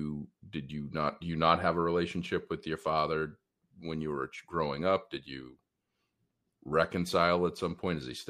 you did you not do you not have a relationship with your father when you were growing up? Did you reconcile at some point? Is he